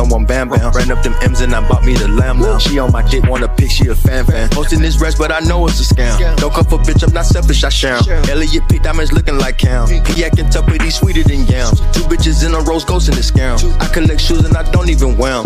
one Bam Bam. Ran up them M's and I bought me the lamb now. She on my dick, wanna pick, she a fan fan. Posting this rest, but I know it's a scam. Don't come for bitch, I'm not selfish, I sham. Elliot P. Diamonds looking like Cam. He acting tough, but he sweeter than yams. Two bitches in a rose, ghost in the scam. I collect shoes and I don't even wham.